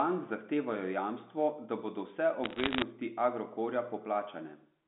bank zahtevajo jamstvo, da bodo vse obveznosti Agrokorja poplačane.